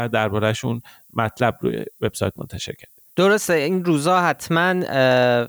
دربارهشون مطلب روی وبسایت منتشر کردیم درسته این روزا حتما